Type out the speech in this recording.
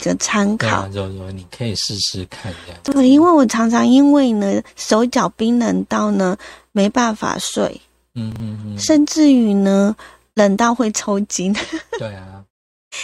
个参考。对啊，你可以试试看这样。对，因为我常常因为呢手脚冰冷到呢没办法睡，嗯嗯嗯，甚至于呢冷到会抽筋。对啊，